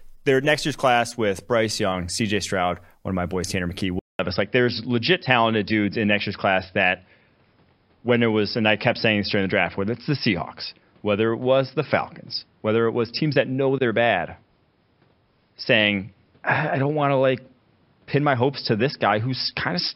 their next year's class with Bryce Young, CJ Stroud, one of my boys, Tanner McKee, Will Levis, like there's legit talented dudes in next year's class that when it was, and I kept saying this during the draft, whether it's the Seahawks, whether it was the Falcons, whether it was teams that know they're bad, saying, I don't want to like pin my hopes to this guy who's kind of